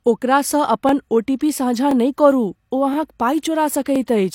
ओकरासँ अपन ओटीपी साझा नहि करू। ओ अहाँक पाई चोरा सकैत अछि।